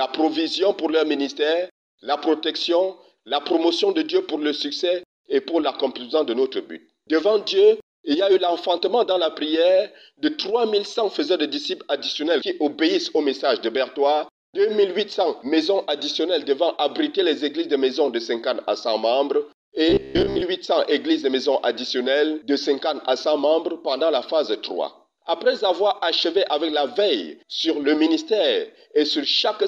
la provision pour leur ministère, la protection, la promotion de Dieu pour le succès et pour l'accomplissement de notre but. Devant Dieu, il y a eu l'enfantement dans la prière de 3100 faiseurs de disciples additionnels qui obéissent au message de Berthois, 2800 maisons additionnelles devant abriter les églises de maisons de 50 à 100 membres, et 2800 églises de maisons additionnelles de 50 à 100 membres pendant la phase 3. Après avoir achevé avec la veille sur le ministère et sur chaque